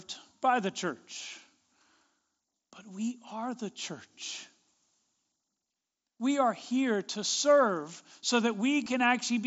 by the church, but we are the church. We are here to serve so that we can actually